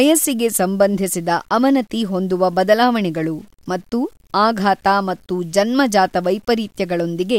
ವಯಸ್ಸಿಗೆ ಸಂಬಂಧಿಸಿದ ಅವನತಿ ಹೊಂದುವ ಬದಲಾವಣೆಗಳು ಮತ್ತು ಆಘಾತ ಮತ್ತು ಜನ್ಮಜಾತ ವೈಪರೀತ್ಯಗಳೊಂದಿಗೆ